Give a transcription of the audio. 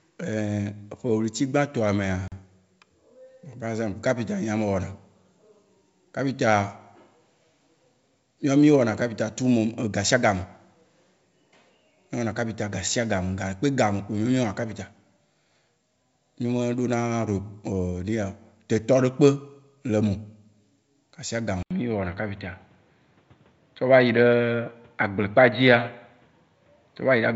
ƒe ɣleti gbãtɔa mea, par exemple, kapita nyea me wɔna. Kapita, míawo mí wɔna kapita tout mom- e gashia game. Mí wɔna kapita gashia game, gaɖe kpekpe game kpo míawo mí wɔna kapita. Mí me ɖona re- enuya te tɔ ɖe kpe le eme wo. Gashia game mí wɔna kapita. Tsɔ vayi ɖe agble kpa dzia, tsɔ va yiɖe